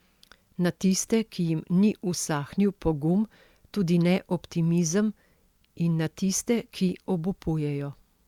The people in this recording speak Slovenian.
Na tiste, ki jim ni usahnil pogum, tudi ne optimizem, in na tiste, ki obupujejo.